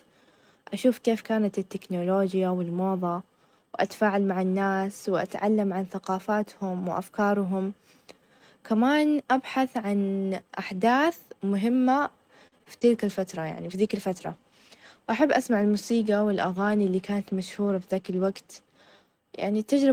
أشوف كيف كانت التكنولوجيا والموظة ،وأتفاعل مع الناس، وأتعلم عن ثقافاتهم وأفكارهم، كمان أبحث عن أحداث مهمة في تلك الفترة يعني في ذيك الفترة ،وأحب أسمع الموسيقى ،والأغاني اللي كانت مشهورة في ذاك الوقت، يعني تجربة